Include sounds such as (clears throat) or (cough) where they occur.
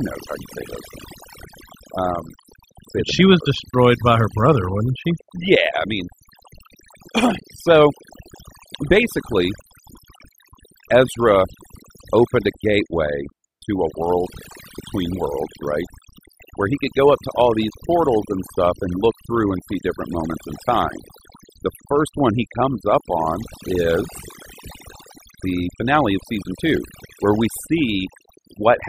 knows how you say those things. Um, say she was destroyed by her brother, wasn't she? Yeah, I mean, (clears throat) so basically, Ezra opened a gateway to a world between worlds, right? Where he could go up to all these portals and stuff and look through and see different moments in time. The first one he comes up on is the finale of season two, where we see what